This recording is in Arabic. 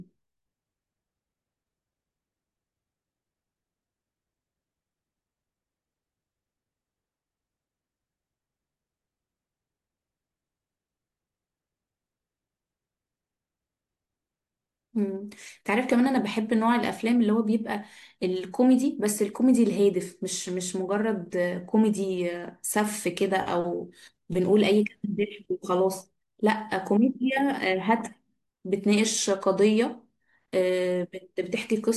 مم. تعرف كمان انا بحب نوع الافلام اللي هو بيبقى الكوميدي بس الكوميدي الهادف مش مش مجرد كوميدي سف كده او بنقول اي كلام ضحك وخلاص لا كوميديا آه، هادفة بتناقش قضية آه، بت- بتحكي